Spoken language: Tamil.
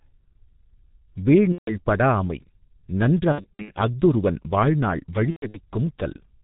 வீழ்நாள் படாஅமை நன்றாற்றின் அஃதொருவன் வாழ்நாள் வழியடைக்கும் கல்.